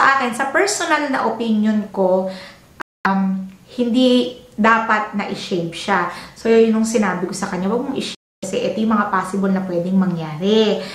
akin, sa personal na opinion ko, um, hindi dapat na i-shave siya. So, yun yung sinabi ko sa kanya, wag mong i-shave kasi ito yung mga possible na pwedeng mangyari.